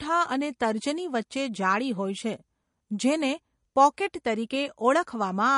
અને તર્જની વચ્ચે જાળી હોય છે, જેને 'પોકેટ' તરીકે ઓળખવામાં